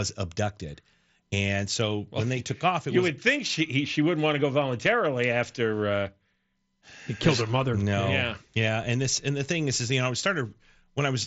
abducted. And so well, when they took off, it you was, would think she he, she wouldn't want to go voluntarily after uh, he killed her mother. No, yeah, yeah. And this and the thing is, is you know, I started when I was